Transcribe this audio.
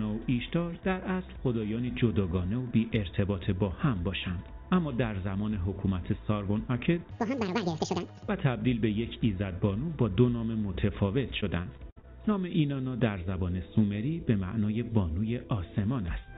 و ایشتار در اصل خدایانی جداگانه و بی ارتباط با هم باشند اما در زمان حکومت سارگون اکد با هم برابر گرفته شدند و تبدیل به یک بانو با دو نام متفاوت شدند نام اینانا در زبان سومری به معنای بانوی آسمان است